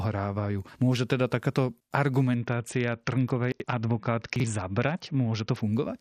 odohrávajú. Môže teda takáto argumentácia trnkovej advokátky zabrať? Môže to fungovať?